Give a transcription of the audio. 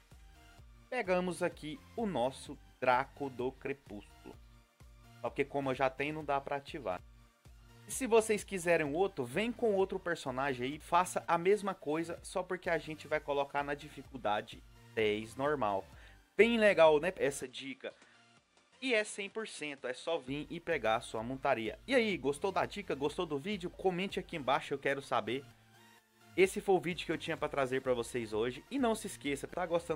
Pegamos aqui o nosso Draco do Crepúsculo. Só que como eu já tenho, não dá pra ativar. E se vocês quiserem outro, vem com outro personagem aí, faça a mesma coisa, só porque a gente vai colocar na dificuldade 10 normal. Bem legal, né, essa dica e é 100%, é só vir e pegar a sua montaria. E aí, gostou da dica? Gostou do vídeo? Comente aqui embaixo, eu quero saber. Esse foi o vídeo que eu tinha para trazer para vocês hoje. E não se esqueça, tá gostando